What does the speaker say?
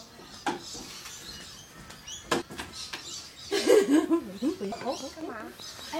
干嘛？哎，